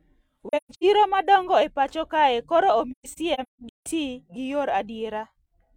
Weg chiro madongo e pacho kae koro omi siem gi tii gi yor adiera